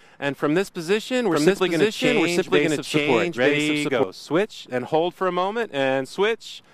And from this position, we're simply going to change base of support. Ready, go. Switch and hold for a moment and switch,